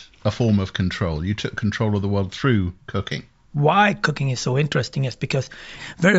a form of control, you took control of the world through cooking. Why cooking is so interesting is because very